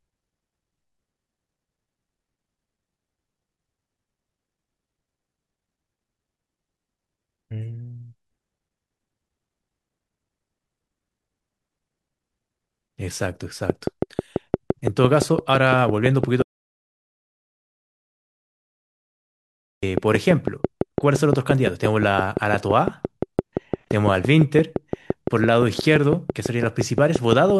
Mm. Exacto, exacto. En todo caso, ahora volviendo un poquito Eh, por ejemplo, ¿cuáles son los otros candidatos? Tenemos la, a la Toa, tenemos al Winter, por el lado izquierdo, que serían los principales. Vodado,